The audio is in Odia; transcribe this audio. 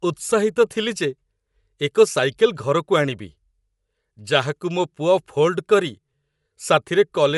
ଉତ୍ସାହିତ ଥିଲି ଯେ ଏକ ସାଇକେଲ ଘରକୁ ଆଣିବି, ଯାହାକୁ ମୋ ପୁଅ ଫୋଲ୍ଡ କରି ସାଥିରେ